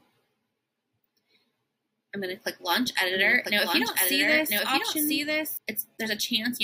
I'm going to click Launch Editor. Now, if you don't see this option, it's there's a chance